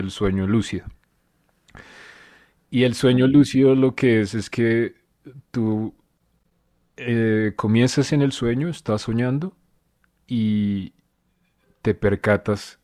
sueño lúcido. Y el sueño lúcido lo que es es que tú eh, comienzas en el sueño, estás soñando y te percatas